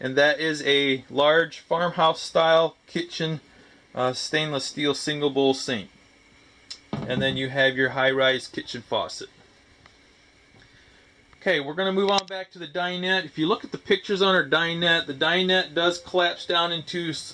And that is a large farmhouse style kitchen uh, stainless steel single bowl sink. And then you have your high rise kitchen faucet. Okay, we're going to move on back to the dinette. If you look at the pictures on our dinette, the dinette does collapse down into